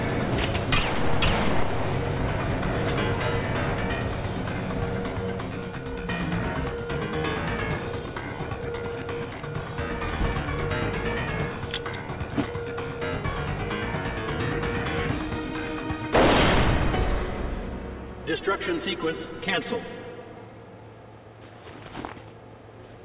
Destruction sequence canceled.